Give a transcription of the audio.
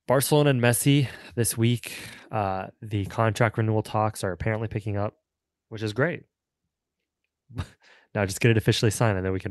Barcelona and Messi this week. Uh, the contract renewal talks are apparently picking up, which is great. now just get it officially signed and then we can